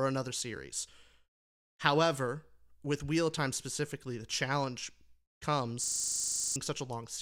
another series however with wheel time specifically the challenge comes being such a long